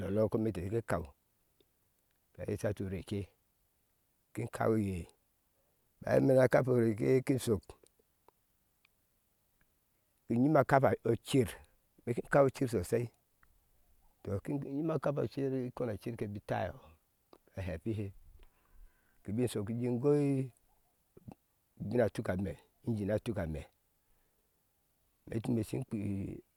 a komente shi kau a yesha atu reke kikauiye naŋe kapo reke kin shok in nnyime kapa a cir ime kin kau ocir sosai tɔ kin me kapa cir ikona cirke bi tayɔ ahɛpihe kibi shki in goi ubina tuk ameinjina tuka mee meti me shi kpii